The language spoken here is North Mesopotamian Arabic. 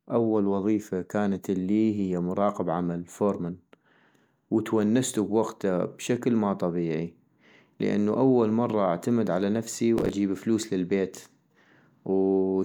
اول وظيفة كانت الي هي مراقب عمل ، فورمن، وتونستو بوقتا بشكل ما طبيعي ، لانو أول مرة اعتمد على نفسي واجيب فلوس للبيت، واشتغيتو